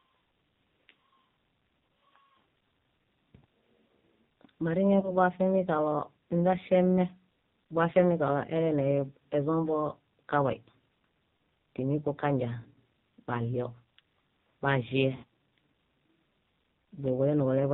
Bariŋeḃo boafiamikaɭo niźaŝeme afiamikaɭo elenezombo kaḃay timi kukanje, baĵie bobulaniḃulebay